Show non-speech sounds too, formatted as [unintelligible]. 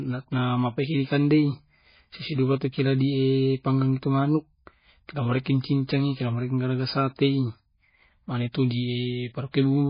na mapahei dikandei. Sisiduka tu ki la di [hesitation] dipanggang tu manuk, [unintelligible] dicincangi, [unintelligible] digaraga satae, mane tu di [hesitation] parakebui